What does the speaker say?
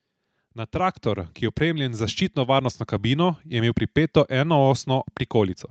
Na traktor, ki je opremljen z zaščitno varnostno kabino, je imel pripeto enoosno prikolico.